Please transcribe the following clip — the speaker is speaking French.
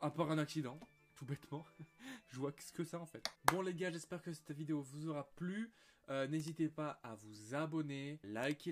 part un accident bêtement. je vois que ça en fait. Bon les gars, j'espère que cette vidéo vous aura plu. Euh, n'hésitez pas à vous abonner, liker